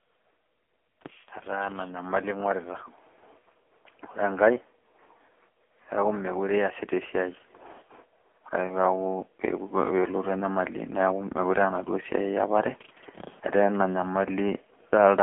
etaa ena nyamali ing'orita. ore enkae etaa meekure iyasita esiai. ore ak pee elotu enyamali, meekure aa enaduoo siai iyapare, etaa ena nyamali idoolta